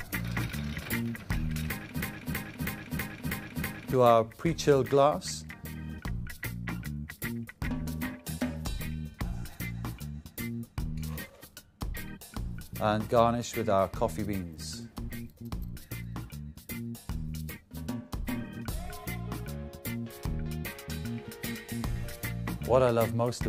our pre-chilled glass and garnish with our coffee beans. What I love most